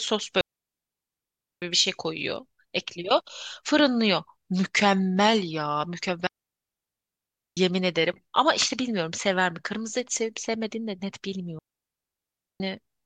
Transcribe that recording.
sos böyle gibi bir şey koyuyor. Ekliyor. Fırınlıyor. Mükemmel ya. Mükemmel. Yemin ederim. Ama işte bilmiyorum sever mi? Kırmızı et sevip sevmediğini de net bilmiyorum. Yani